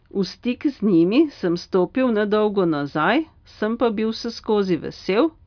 V stik z njimi sem stopil nedolgo nazaj, sem pa bil vseskozi vesel,